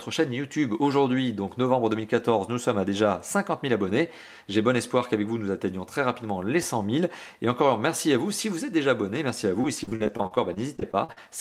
chaîne YouTube. Aujourd'hui, donc novembre 2014, nous sommes à déjà 50 000 abonnés. J'ai bon espoir qu'avec vous, nous atteignions très rapidement les 100 000. Et encore merci à vous. Si vous êtes déjà abonné, merci à vous. Et si vous ne l'êtes pas encore, bah, n'hésitez pas. C'est